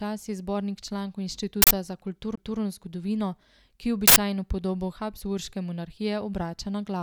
čas je zbornik člankov Inštituta za kulturno zgodovino, ki običajno podobo Habsburške monarhije obrača na